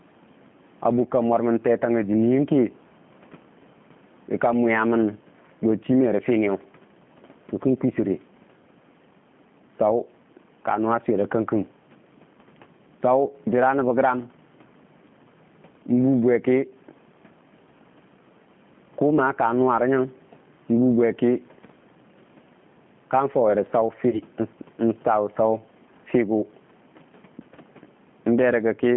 bukka mwamər tetang a jənnin yənkə ka mwinyamən gwa chii merə fənəyən kə kənən kusə tsau ka nuwa swer a kan kin jəra nəbbəgram n'buu bwe kə kuuma ka n'nanga rə nyan ka nənga kə kən stawu tsafəgu,